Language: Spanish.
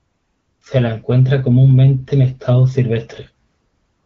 Se la encuentra comúnmente en estado silvestre.